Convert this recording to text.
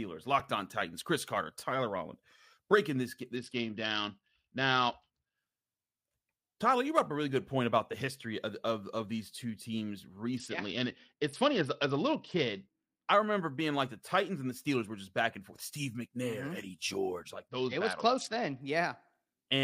Steelers, Locked On Titans, Chris Carter, Tyler Rowland, breaking this this game down. Now, Tyler, you brought up a really good point about the history of of, of these two teams recently, yeah. and it, it's funny as as a little kid. I remember being like the Titans and the Steelers were just back and forth. Steve McNair, mm-hmm. Eddie George, like those. It battles. was close then, yeah.